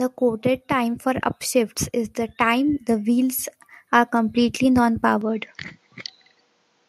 The quoted time for upshifts is the time the wheels are completely non-powered.